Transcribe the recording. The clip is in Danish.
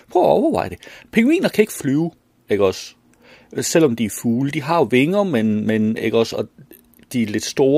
Prøv at overveje det. Pingviner kan ikke flyve, ikke også? Selvom de er fugle. De har jo vinger, men, men ikke også? Og de er lidt store.